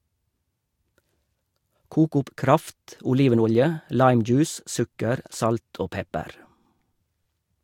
Kok opp kraft, olivenolje, limejuice, sukker, salt og pepper.